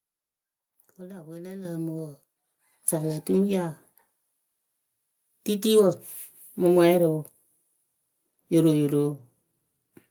Akɔla pwe lǝ lǝǝmɨ wǝǝ saale tumuyaa titiwǝ mɨmwɛrɩwǝ yoroyoro.